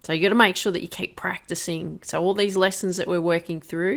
So, you got to make sure that you keep practicing. So, all these lessons that we're working through,